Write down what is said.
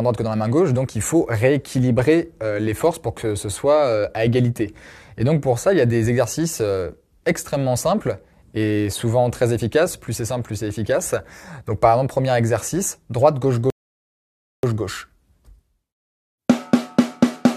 droite que dans la main gauche, donc il faut rééquilibrer euh, les forces pour que ce soit à égalité. Et donc pour ça, il y a des exercices extrêmement simples et souvent très efficaces, plus c'est simple, plus c'est efficace. Donc par exemple, premier exercice, droite, gauche, gauche, gauche.